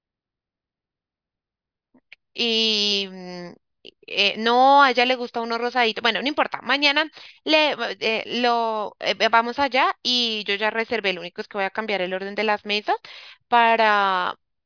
Y mm, eh, no, a ella le gusta uno rosadito. Bueno, no importa. Mañana le eh, lo eh, ve- vamos allá y yo ya reservé. Lo único es que voy a cambiar el orden de las mesas para,